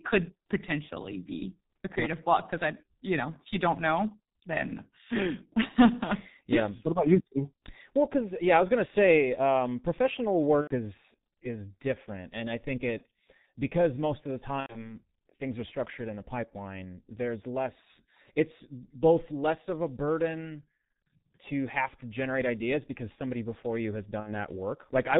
could potentially be a creative yeah. block because I, you know, if you don't know, then yeah. What about you? Well, because yeah, I was gonna say um, professional work is is different, and I think it because most of the time things are structured in a pipeline. There's less. It's both less of a burden to have to generate ideas because somebody before you has done that work. Like I